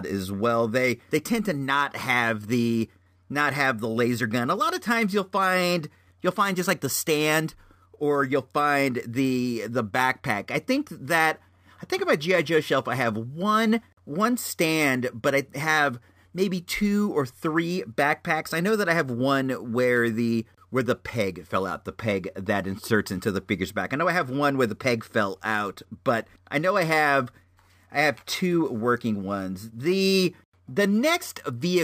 as well. They they tend to not have the not have the laser gun. A lot of times you'll find you'll find just like the stand or you'll find the the backpack. I think that I think on my GI Joe shelf I have one one stand, but I have maybe two or three backpacks. I know that I have one where the where the peg fell out, the peg that inserts into the figure's back. I know I have one where the peg fell out, but I know I have I have two working ones. The the next